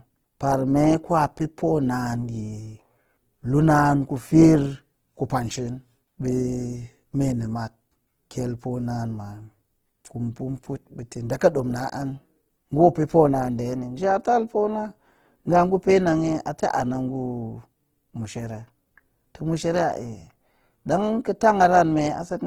parme ku a pee poonaan yi lunaan ku firr ku pankshin ɓɨ me namat kyel poonaan maan ku ba mu put ɓe tɨ ɗa kɨ ɗom na an ngu ku pee poonaan ɗe ni nji tal pona ɨ an ngu penan eeh a tɨ an ngu mushere tɨ mushere a eh ɗang kɨ tang a ran me a sat